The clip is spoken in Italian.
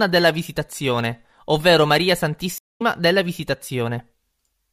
della Visitazione ovvero Maria Santissima della Visitazione.